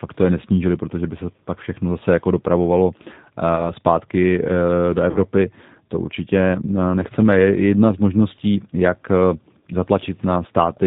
facto je nesnížili, protože by se pak všechno zase jako dopravovalo eh, zpátky eh, do Evropy. To určitě eh, nechceme. Je jedna z možností, jak zatlačit na státy